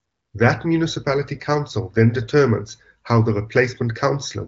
That municipality council then determines how the replacement councillor